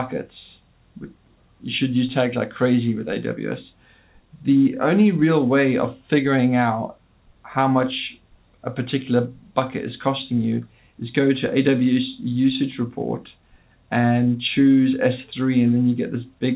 buckets, you should use tags like crazy with AWS. The only real way of figuring out how much a particular bucket is costing you is go to AWS usage report and choose S3 and then you get this big